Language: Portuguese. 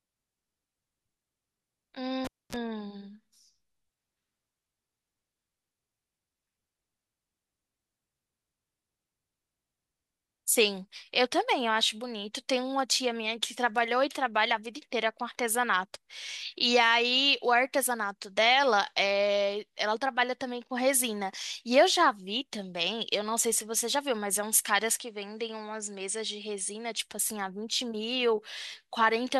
Hum. Sim, eu também, eu acho bonito. Tem uma tia minha que trabalhou e trabalha a vida inteira com artesanato. E aí, o artesanato dela é, ela trabalha também com resina. E eu já vi também, eu não sei se você já viu, mas é uns caras que vendem umas mesas de resina, tipo assim, a 20 mil, 40